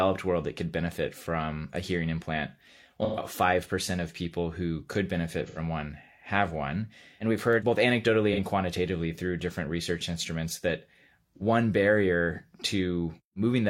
developed world, that could benefit from a hearing implant, only 5% of people who could benefit from one have one. And we've heard both anecdotally and quantitatively through different research instruments that one barrier to moving